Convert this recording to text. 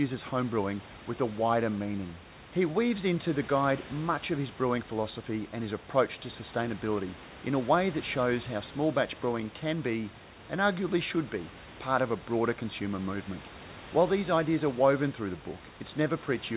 homebrewing with a wider meaning. He weaves into the guide much of his brewing philosophy and his approach to sustainability in a way that shows how small batch brewing can be, and arguably should be, part of a broader consumer movement. While these ideas are woven through the book, it's never preachy